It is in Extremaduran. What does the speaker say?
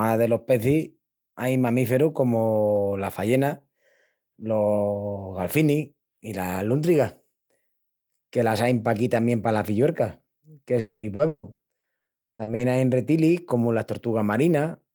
amás delos pecis, ain mamíferus comu las ballenas, los galfinis i las lúntrigas, que las ain paquí tamién palas Villuercas, qu'es puebru. Tamién ain retilis comu las tortugas marinas,